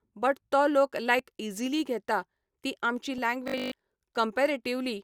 but तो लोक लायक इजिली घेता ती आमची लँग्वेज कंमपेरेटिवली